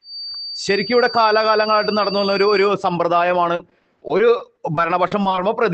ശരിക്കും ഇവിടെ കാലാകാലങ്ങളായിട്ട് നടന്നു വന്ന ഒരു ഒരു സമ്പ്രദായമാണ് ഒരു ഭരണപക്ഷം മാറുമ്പോൾ